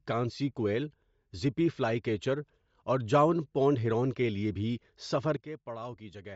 کانسی کویل، Zappey flycatcher اور Javan pond heron کے لیے بھی سفرکے پڑاؤ کی جگہ